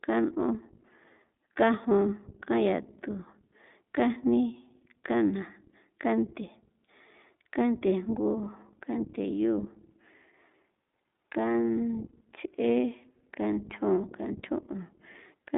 kan n'on, kan jon, kan yatu, kan jni, kan na, kan the, kanthe jngu, kan theyu, kan ch'e, kan thjon, kan thjon 'on, kan